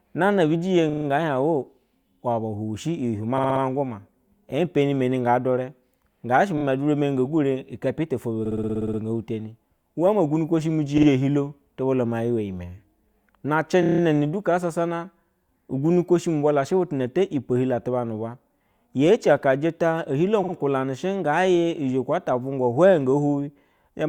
Nana ebe jiye nana ebujeye nga hie awo waba lushi epeni mani nga dure ngasahe me dure meni gagure ikibe ete two nge huteni, wama uguwe koshi mujeye chiloikebe ete fwo ngre hute ni to bolo ma iyiwa mete na ceneni chu susana ugunukishila mulashi butuna eto epa la ehilo atubwa nu uwa yechi jeta chilo kulanri she nye uzo ata uvungwa hwe nge huwi uzhe